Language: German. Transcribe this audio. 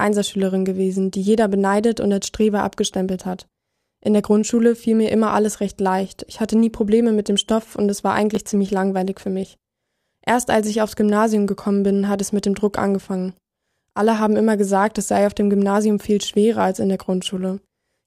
Einserschülerin gewesen, die jeder beneidet und als Streber abgestempelt hat. In der Grundschule fiel mir immer alles recht leicht. Ich hatte nie Probleme mit dem Stoff und es war eigentlich ziemlich langweilig für mich. Erst als ich aufs Gymnasium gekommen bin, hat es mit dem Druck angefangen. Alle haben immer gesagt, es sei auf dem Gymnasium viel schwerer als in der Grundschule.